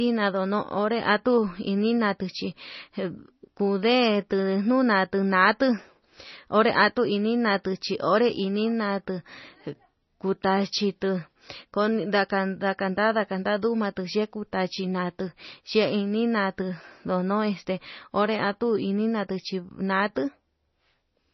hina ndono onré atuu ninachi kundetu ndenuna ndunatu onre atuu ini natuu chí onre ini natu kutachítu koni ndakanta ndakan ta nduma nduu yeku tachi natuu ye'e ini natuu nduno'o este onre atuu ini natu chi natuu.